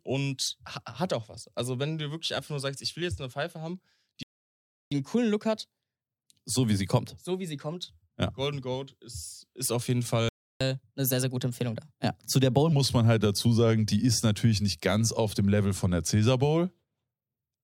und hat auch was. Also, wenn du wirklich einfach nur sagst, ich will jetzt eine Pfeife haben, die einen coolen Look hat, so wie sie kommt. So wie sie kommt. Ja. Golden Goat ist, ist auf jeden Fall eine sehr, sehr gute Empfehlung da. Ja, zu der Bowl muss man halt dazu sagen, die ist natürlich nicht ganz auf dem Level von der Caesar Bowl,